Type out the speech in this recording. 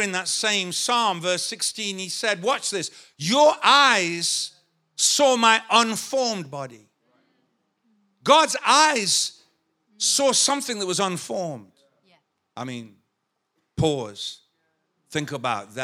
in that same psalm, verse 16, he said, Watch this, your eyes saw my unformed body. God's eyes saw something that was unformed. I mean, pause, think about